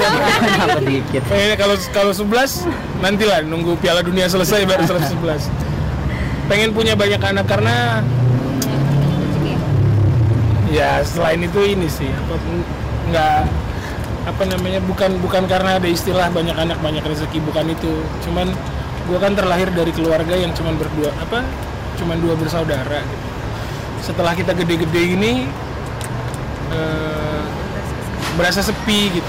Kenapa dikit? Eh, kalau kalau 11 nantilah nunggu Piala Dunia selesai baru sebelas. Pengen punya banyak anak karena ya? ya selain itu ini sih apa nggak apa namanya bukan bukan karena ada istilah banyak anak banyak rezeki bukan itu cuman gue kan terlahir dari keluarga yang cuman berdua apa cuman dua bersaudara gitu. setelah kita gede-gede ini uh, berasa sepi gitu